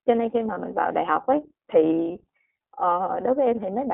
cho nên khi mà mình vào đại học ấy thì ờ, đối với em thì mấy bạn